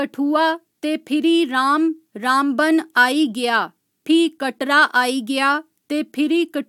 कठुआ ते फिरी राम रामबन आई गेआ फ्ही कटरा आई गेआ ते फिरी